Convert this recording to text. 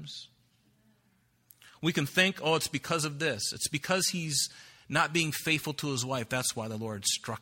We can think, oh, it's because of this. It's because he's not being faithful to his wife. That's why the Lord struck